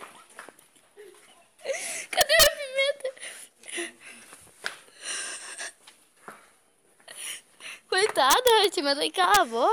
Cadê pimenta? Coitada, Ratinho, mas aí cala calar a